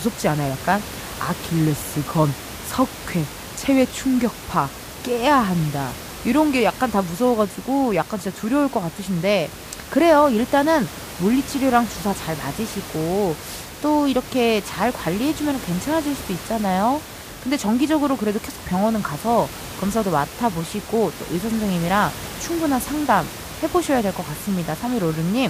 무섭지 않아요? 약간 아킬레스 건, 석회, 체외 충격파, 깨야 한다. 이런 게 약간 다 무서워가지고 약간 진짜 두려울 것 같으신데, 그래요. 일단은 물리치료랑 주사 잘 맞으시고, 또 이렇게 잘 관리해주면 괜찮아질 수도 있잖아요. 근데 정기적으로 그래도 계속 병원은 가서 검사도 맡아보시고, 또 의사선생님이랑 충분한 상담 해보셔야 될 것 같습니다. 3156님,